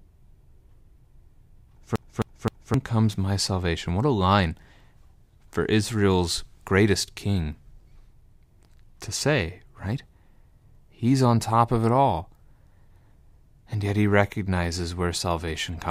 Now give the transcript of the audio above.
From comes my salvation. What a line for Israel's greatest king to say, right? He's on top of it all and yet he recognizes where salvation